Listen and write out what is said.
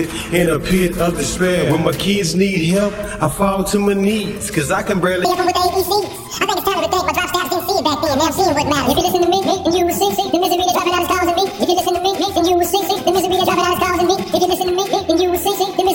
in a pit of despair. When my kids need help, I fall to my knees, cause I can barely help them with the ABCs. I think it's time to rethink. My drop stabs didn't see it back then. Now I'm seeing what matters. If you listen to me, me, then you will see, see the misery that's dropping out is causing me. If you listen to me, me, then you will see, see the misery that's dropping out is causing me. If you listen to me, me, then you will see, see the